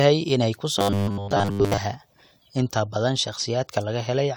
yahay inay ku soo noqnoqdaan gudaha (inta badan shakhsiyaadka laga helay